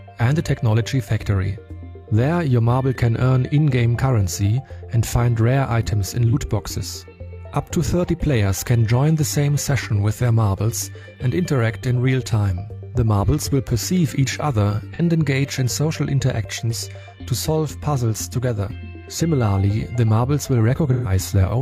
and a technology factory. There your marble can earn in-game currency and find rare items in loot boxes. Up to 30 players can join the same session with their marbles and interact in real time. The marbles will perceive each other and engage in social interactions to solve puzzles together. Similarly, the marbles will recognize their